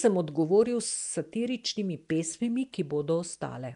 sem odgovoril s satiričnimi pesmimi, ki bodo ostale.